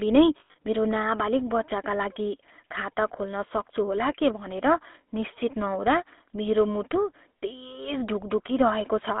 बिनै मेरो नाबालिग बच्चाका लागि खाता खोल्न सक्छु होला के भनेर निश्चित नहुँदा मेरो मुटु तेज ढुकढुकी रहेको छ।